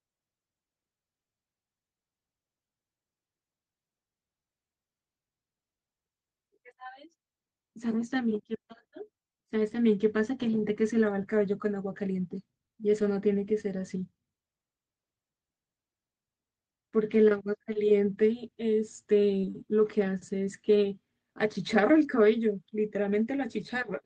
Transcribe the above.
¿sabes? ¿Sabes también qué pasa? ¿Sabes también qué pasa? Que hay gente que se lava el cabello con agua caliente y eso no tiene que ser así, porque el agua caliente, este, lo que hace es que achicharra el cabello, literalmente lo achicharra.